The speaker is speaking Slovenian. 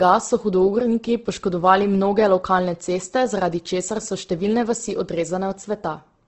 so hudourniki poškodovali mnoge lokalne ceste, zaradi česar so številne vasi odrezane od sveta.